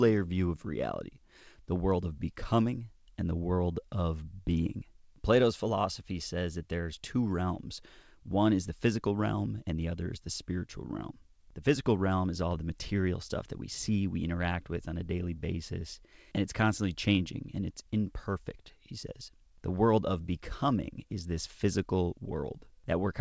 layer view of reality the world of becoming and the world of being. Plato's philosophy says that there's two realms one is the physical realm, and the other is the spiritual realm. The physical realm is all the material stuff that we see, we interact with on a daily basis, and it's constantly changing and it's imperfect, he says. The world of becoming is this physical world that we're